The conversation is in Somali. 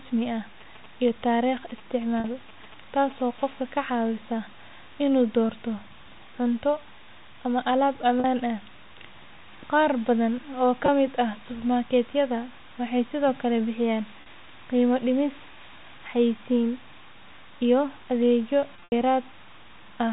rasmi ah iyo taariikh isticmaal, taasoo qofka ka caawisa inuu doorto cunto ama alaab ammaan ah. Qaar badan oo ka mid ah supermarket-yada waxay sidoo kale bixiyaan qiimo dhimis, xayeysiin, iyo adeegyo dheeraad ah